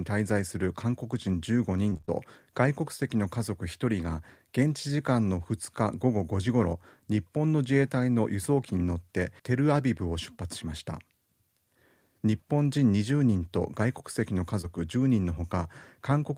滞在する韓国人15人と外国籍の家族1人が現地時間の2日午後5時ごろ日本の自衛隊の輸送機に乗ってテルアビブを出発しました。日本人20人と外国籍の家族10人のほか韓国